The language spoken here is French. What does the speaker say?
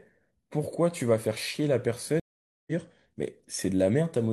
pourquoi tu vas faire chier la personne dire, mais c'est de la merde ta